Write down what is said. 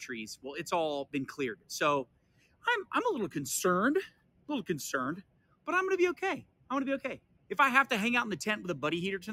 trees. Well, it's all been cleared. So I'm, I'm a little concerned, a little concerned, but I'm gonna be okay. I'm gonna be okay. If I have to hang out in the tent with a buddy heater